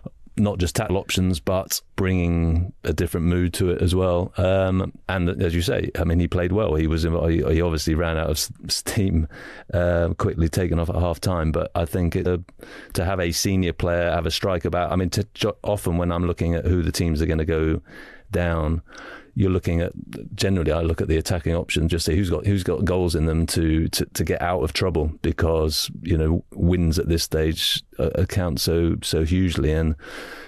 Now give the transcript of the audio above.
not just tactical options, but bringing a different mood to it as well. Um, and as you say, I mean, he played well. He was he obviously ran out of steam uh, quickly, taken off at half time. But I think it's uh, to have a senior player have a strike about. I mean, to, often when I'm looking at who the teams are going to go down you're looking at generally I look at the attacking option just see who's got who's got goals in them to to, to get out of trouble because you know wins at this stage account so so hugely and